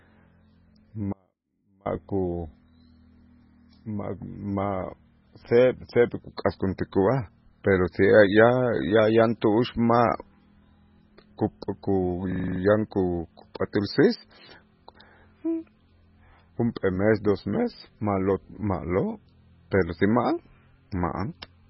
ma' ku ma' ma' seeb' seeb' k'askuntik ub'aj, pero si hay ya ya- yan tu'ux ma' ku- ku yan ku- kupat'äl siis junp'ee mes, dos mes ma'lo' ma'lo', pero si ma'an ma'an.